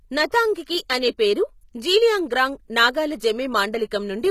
నతాంగ్కి అనే పేరు జీలియాంగ్రాంగ్ నాగాల జెమే మాండలికం నుండి